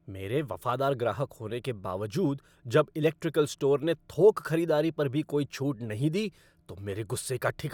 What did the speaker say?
मेरे वफादार ग्राहक होने के बावजूद जब इलेक्ट्रिकल स्टोर ने थोक ख़रीदारी पर भी कोई छूट नहीं दी तो मेरे गुस्से का